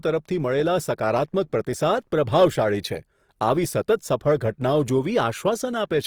તરફથી મળેલા સકારાત્મક પ્રતિસાદ પ્રભાવશાળી છે. આવી સતત સફળ ઘટનાઓ જોવી આશ્વાસન આપે છે.